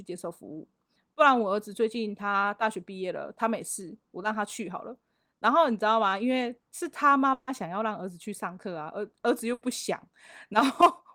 接受服务。不然我儿子最近他大学毕业了，他没事，我让他去好了。然后你知道吗？因为是他妈妈想要让儿子去上课啊，儿儿子又不想，然后